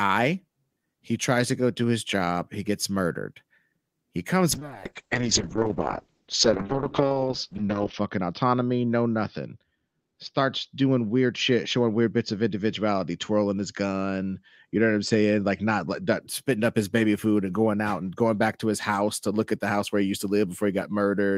guy. He tries to go do his job. He gets murdered. He comes back and he's a robot. Set of mm. protocols, no fucking autonomy, no nothing. Starts doing weird shit, showing weird bits of individuality, twirling his gun. You know what I'm saying? Like not, not spitting up his baby food and going out and going back to his house to look at the house where he used to live before he got murdered,